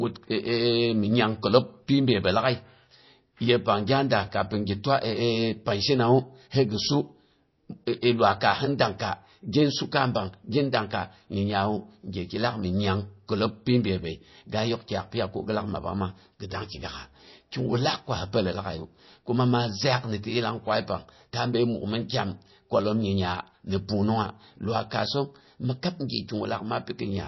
wut mi nyang khillob pi byepbei laaghai yeppang gya dang kafin gi twa panshin nawu hai ghi suu, eh luwai kaah hin danka gin suka bang gin danka, nmyiyawu geki lakmi nyang khilob pi byep bai ga yok khyak piya ko ghilak mabbang ma ghi dang kigakha. Ki gub lak ko he pəolai laaghaiyu. Kuma ma zagh ni ti yillang kwayi pang ta bai mukmin kyam. Kwallom nyiya ni pung nungha. Luwai kassom mhi kab ge ki gul laagh ma pi khi nya